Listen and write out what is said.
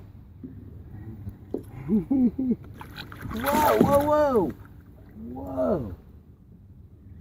whoa, whoa, whoa. Whoa.